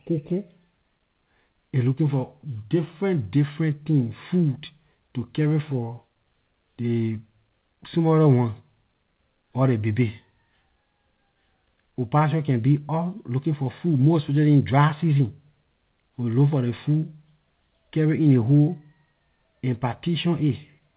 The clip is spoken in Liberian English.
cocoa, a looking for different different things food to carry for ley smaller ones or ley baby. Opossum can be out looking for food most especially in dry season it will look for ley food carry in ley hole and partition it,